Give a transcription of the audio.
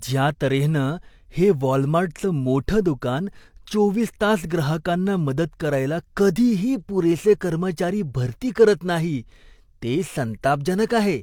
ज्या तऱ्हेनं हे वॉलमार्टचं मोठं दुकान चोवीस तास ग्राहकांना मदत करायला कधीही पुरेसे कर्मचारी भरती करत नाही, ते संतापजनक आहे.